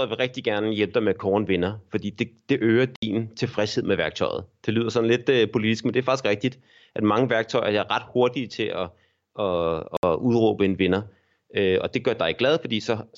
vil rigtig gerne hjælpe dig med at vinder, fordi det, det øger din tilfredshed med værktøjet. Det lyder sådan lidt øh, politisk, men det er faktisk rigtigt, at mange værktøjer er ret hurtige til at, at, at udråbe en vinder, øh, og det gør dig glad, fordi så,